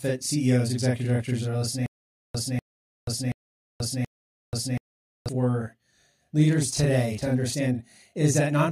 CEOs, executive directors that are listening, for leaders today to understand is that